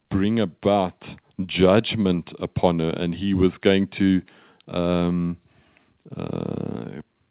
bring about judgment upon her, and He was going to um, uh,